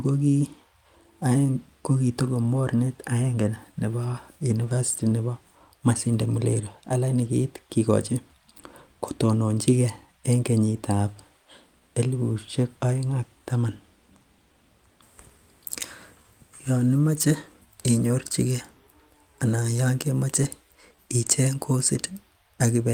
kokitoko mornet agenge nebo university nebo Masinde Muliro lakini kiit kikochi kotononji gee en kenyit ab elipusiek oeng ak taman. Yon imoche inyorchigee anan yon kemoche icheng kosit ak